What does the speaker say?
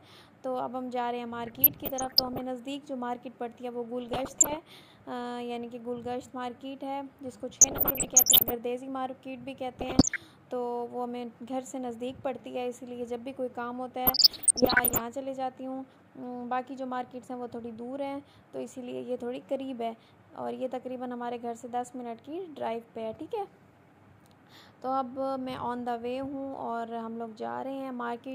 तो अब हम जा रहे हैं मार्केट की तरफ तो हमें नज़दीक जो मार्केट पड़ती है वो गुलगश्त है यानी कि गुलगश्त मार्केट है जिसको छः नंबर भी कहते हैं गर्देजी मार्केट भी कहते हैं तो वो हमें घर से नज़दीक पड़ती है इसीलिए जब भी कोई काम होता है या यहाँ चले जाती हूँ हम्म, बाकी जो मार्केट्स हैं वो थोड़ी दूर हैं तो इसीलिए ये थोड़ी करीब है और ये तकरीबन हमारे घर से दस मिनट की ड्राइव पे है ठीक है तो अब मैं ऑन द वे हूँ और हम लोग जा रहे हैं मार्केट